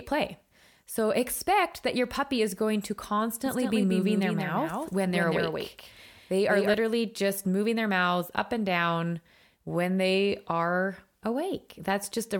play. So expect that your puppy is going to constantly be moving their mouth when they're awake. They are literally just moving their mouths up and down when they are awake. That's just a